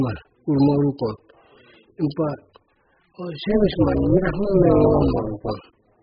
urumo urukong. impa ho service manni mirahu ngung meng ngawangmo urukong,